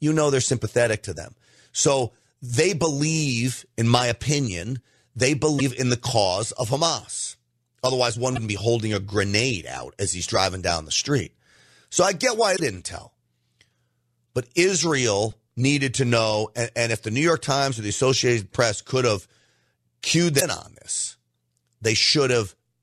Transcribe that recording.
you know they're sympathetic to them. So they believe, in my opinion, they believe in the cause of Hamas. Otherwise, one wouldn't be holding a grenade out as he's driving down the street. So I get why didn't tell. But Israel needed to know, and, and if the New York Times or the Associated Press could have cued in on this, they should have